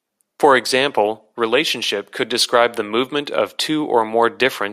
For example, relationship could describe the movement of two or more different